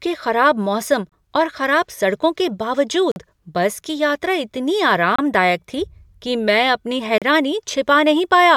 के खराब मौसम और खराब सड़कों के बावजूद बस की यात्रा इतनी आरामदायक थी कि मैं अपनी हैरानी छिपा नहीं पाया।